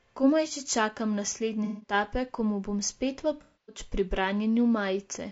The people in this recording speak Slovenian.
Komaj že čakam naslednje etape, ko mu bom spet v pri branjenju majice.